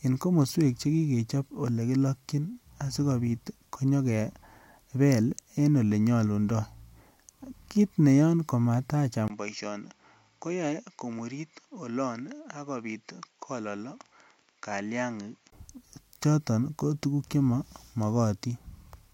en komoswek che kikechob ole kilokyin asikopit konyor kepel en olenyolundo. Kit neyoon komata Cham boisioni koyoe komurit olon ii akopit kololo kalyagik ii choton ko tuguk che mo mokotin